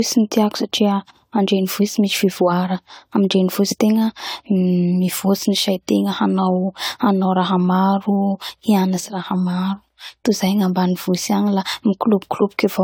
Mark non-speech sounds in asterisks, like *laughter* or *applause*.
tia satria andrenivohitsy misy fivoara andrenivohitsy tegna *hesitation* uhm mivoatsy saitegna hanao raha maro; hianatsy raha maro toy zay gnambany vohitsy agny l mikilopikilopiky avao